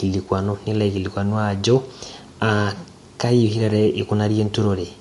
aikilikuanu ajo kaji osho taata ekunari enturore